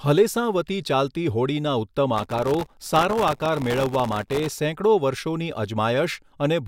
હલેસાં વતી ચાલતી હોડીના ઉત્તમ આકારો સારો આકાર મેળવવા માટે સેંકડો વર્ષોની અજમાયશ અને